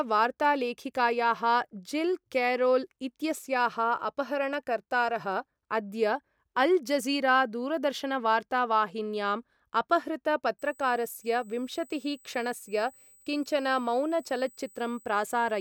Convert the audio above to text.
अमेरिकीयवार्तालेखिकायाः Jill Carroll इत्यस्याः अपहरणकर्तारः अद्य अल् जज़ीरा दूरदर्शनवार्तावाहिन्यां अपहृतपत्रकारस्य विंशतिः क्षणस्य किञ्चन मौन चलच्चित्रं प्रासारयन्।